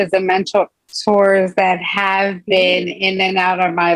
and mentors that have been in and out of my